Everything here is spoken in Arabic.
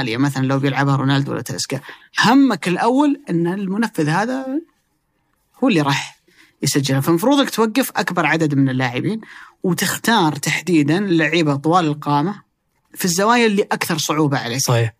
مثلا لو بيلعبها رونالدو ولا تلسكا همك الأول أن المنفذ هذا هو اللي راح يسجلها فالمفروض انك توقف اكبر عدد من اللاعبين وتختار تحديدا اللعيبه طوال القامه في الزوايا اللي اكثر صعوبه عليك صحيح